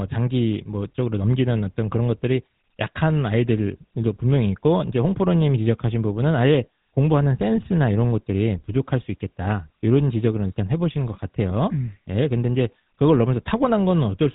장기 뭐 쪽으로 넘기는 어떤 그런 것들이 약한 아이들도 분명히 있고 이제 홍프로님이 지적하신 부분은 아예 공부하는 센스나 이런 것들이 부족할 수 있겠다 이런 지적을 일단 해보시는 것 같아요. 음. 예, 근데 이제 그걸 넘어서 타고난 건 어쩔 수